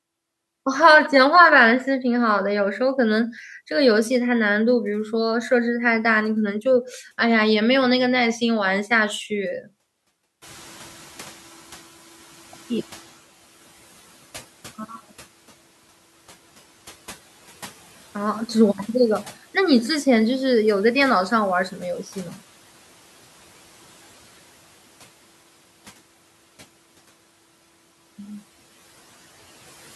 哇，简化版其实挺好的，有时候可能这个游戏它难度，比如说设置太大，你可能就，哎呀，也没有那个耐心玩下去。啊，只玩这个。那你之前就是有在电脑上玩什么游戏吗？